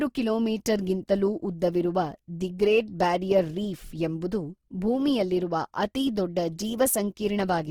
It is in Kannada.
ಕಿಲೋಮೀಟರ್ಗಿಂತಲೂ ಉದ್ದವಿರುವ ದಿ ಗ್ರೇಟ್ ಬ್ಯಾರಿಯರ್ ರೀಫ್ ಎಂಬುದು ಭೂಮಿಯಲ್ಲಿರುವ ಅತಿ ದೊಡ್ಡ ಜೀವಸಂಕೀರ್ಣವಾಗಿದೆ